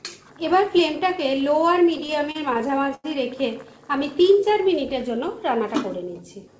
এবার ফ্লেমটাকে লো আর মিডিয়ামের মাঝামাঝি রেখে আমি তিন চার মিনিটের জন্য রান্নাটা করে নিচ্ছি